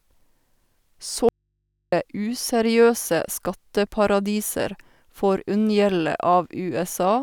Såkalte useriøse skatteparadiser får unngjelde av USA